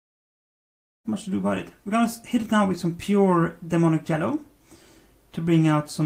beyond that, not much to do about it. We're gonna hit it now with some pure Daemonic Yellow to bring out some